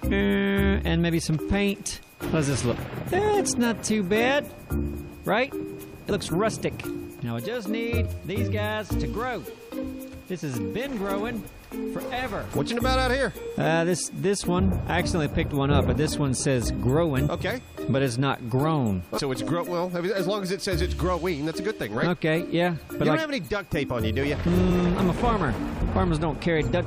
Uh, and maybe some paint. How's this look? Eh, it's not too bad. Right? looks rustic. Now I just need these guys to grow. This has been growing forever. What bitching about out here? Uh, this this one, I accidentally picked one up, but this one says growing. Okay. But it's not grown. So it's grow. Well, as long as it says it's growing, that's a good thing, right? Okay, yeah. But you don't have any duct tape on you, do you? Mm, I'm a farmer. Farmers don't carry duct